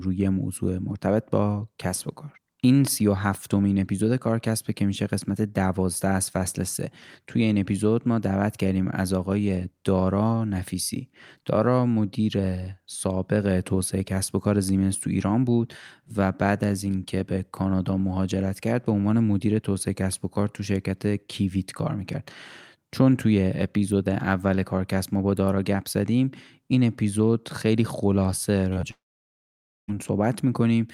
روی موضوع مرتبط با کسب و کار این سی و هفتمین اپیزود کارکسبه که میشه قسمت دوازده از فصل سه توی این اپیزود ما دعوت کردیم از آقای دارا نفیسی دارا مدیر سابق توسعه کسب و کار زیمنس تو ایران بود و بعد از اینکه به کانادا مهاجرت کرد به عنوان مدیر توسعه کسب و کار تو شرکت کیویت کار میکرد چون توی اپیزود اول کارکست ما با دارا گپ زدیم این اپیزود خیلی خلاصه راجع صحبت میکنیم